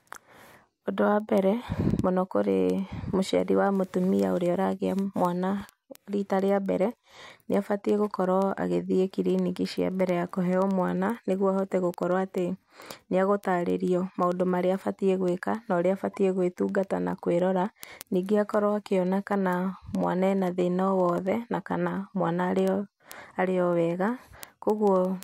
Ũndũ wa mbere, mũno kũrĩ mũciari wa mũtumia ũrĩa ũragĩa mwana, rita rĩa mbere, nĩ abatiĩ gũkorwo agĩthiĩ kiriniki cia mbere ya kũheeo mwana, nĩguo ahote gũkorwo atĩ nĩ agũtarĩrio maũndũ marĩa abatiĩ gwĩka, na ũrĩa abatiĩ gwĩtungata na kwĩrora. Ningĩ akorwo akĩona kana mwana ena thĩna o wothe, na kana mwana arĩ o, arĩ o wega. Kũguo